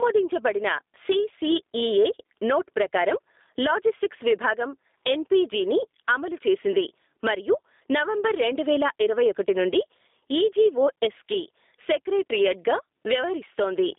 ఆమోదించబడిన CCEA note ప్రకారం logistics విభాగం ఎన్పిజిని అమలు చేసింది మరియు నవంబర్ రెండువేల ఇరవై ఒకటి నుండి ఈజీఒఎస్కి సెక్రటేరియట్గా వ్యవహరిస్తోంది.